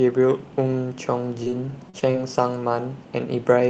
Gabriel Oon Chong Jin Cheng Tsang Man and Ibrahim